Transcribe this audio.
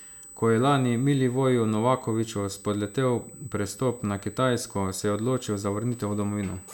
Ko je lani Milivoju Novakoviću spodletel prestop na Kitajsko, se je odločil za vrnitev v domovino.